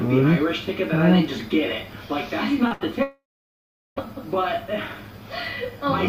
of the Irish ticket that I didn't just get it. Like, that's not the ticket. But...